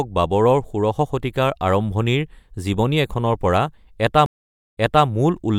বাবৰৰ ষোড়শ শতিকাৰ আৰম্ভণিৰ জীৱনী এখনৰ পৰা এটা মূল